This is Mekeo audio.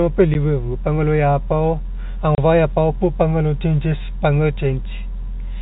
aga pau elifu efua pagua alo eapao agofa'a eapao puo pagua alo changes pagua e'changei.